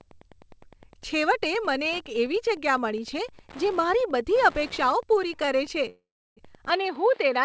છેવટે, મને એક એવી જગ્યા મળી છે જે મારી બધી અપેક્ષાઓ પૂરી કરે છે અને હું તેનાથી ખૂબ ખુશ